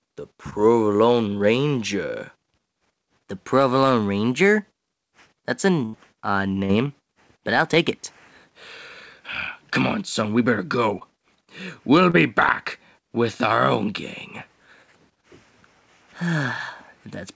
The Provolone Ranger. The Provolone Ranger? That's an odd name, but I'll take it. Come on, son, we better go. We'll be back with our own gang. if that's